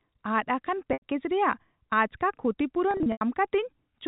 ᱟᱫ ᱟᱠᱟᱱ ᱯᱮᱠᱮᱡ ᱨᱮᱭᱟᱜ ᱟᱪᱠᱟ ᱠᱷᱩᱛᱤᱯᱩᱨᱩᱱ ᱧᱟᱢ ᱠᱟᱛᱮᱧ